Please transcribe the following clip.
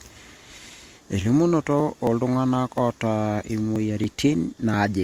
elimunoto ooltung'anak oota imweyiaritin naaje